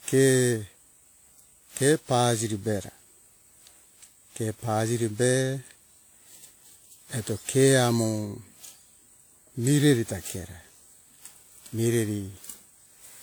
ke ke paziri bera ke paziri be eto ke amo mireri ta ke ra mireri